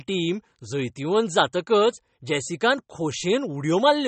Team जैतिवंत जातकच जेसिकान खोशेन उडयो मारल्यो.